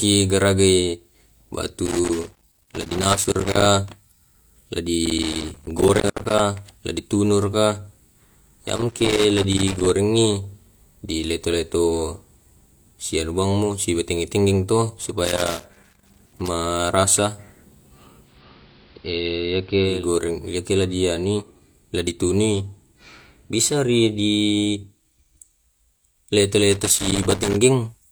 ehh garagai batu la dinasu raka, la digoreng raka, eh di tunu raka. Iyamke le digorengi di leto leto si anu bang nu sitengge tengge to supaya merasa. Eh yake li goreng eh yake di ani la di tuni bisa ri di leto leto sibatenggeng,